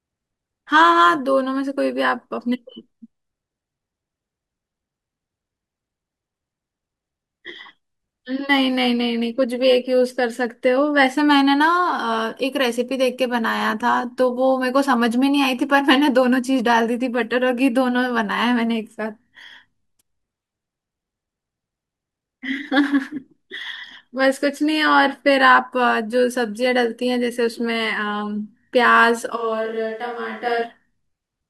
हाँ हाँ दोनों में से कोई भी आप अपने नहीं नहीं नहीं नहीं कुछ भी एक यूज कर सकते हो वैसे मैंने ना अ, एक रेसिपी देख के बनाया था तो वो मेरे को समझ में नहीं आई थी पर मैंने दोनों चीज डाल दी थी बटर और घी दोनों बनाया है मैंने एक साथ बस कुछ नहीं और फिर आप अ, जो सब्जियां डलती हैं जैसे उसमें अम, प्याज और टमाटर